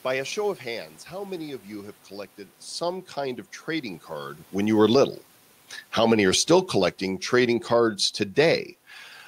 By a show of hands, how many of you have collected some kind of trading card when you were little? How many are still collecting trading cards today?